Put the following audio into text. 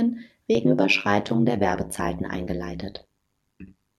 wegen Überschreitung der Werbezeiten eingeleitet.